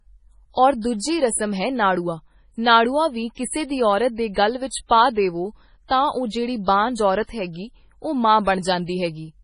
ਔਰ ਦੂਜੀ ਰਸਮ ਹੈ ਨਾੜੂਆ, ਨਾੜੂਆ ਵੀ ਕਿਸੇ ਦੀ ਔਰਤ ਦੇ ਗਲ਼ ਵਿੱਚ ਪਾ ਦੇਵੋ ਤਾਂ ਉਹ ਜਿਹੜੀ ਬਾਂਝ ਔਰਤ ਹੈਗੀ ਉਹ ਮਾਂ ਬਣ ਜਾਂਦੀ ਹੈਗੀ